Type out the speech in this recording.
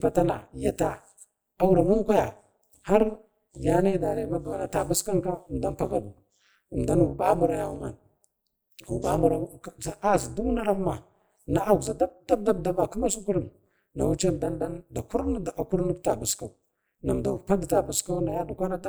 patana yata giji patana yate auramin kwaya har yanayi dara i maduwa na tab iskan ka umdau pagadu, umdaw guɓu amurra kira azi duna daɓ dabba dabai kuma sukurin na wucenta da kurnudu akurnik tabis kau, na umdau padu tabiskau na yadikvara